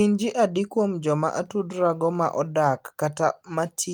Gin ji adi kuom joma atudra go ma odak kata matiyo